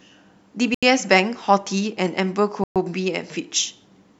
D B S Bank Horti and Abercrombie and Fitch